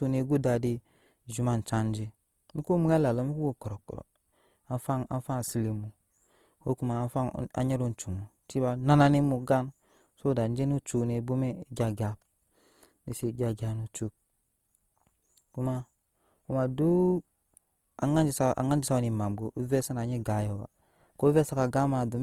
cuk ne go odadi zhoma ajan je mu mwɛt lalo moko go korɔkɔrɔ afan afan zilip mu ko kuma afan anyet acumu ciba nana ne mu gan so da je no cuk ne bwwoma agyap ese gyap agyap no cuk kuma kuma duk aŋaje sa aŋajesa we ne emabulo ovep sana nyi gan eyokɔ ba ko wep saka gan ma domi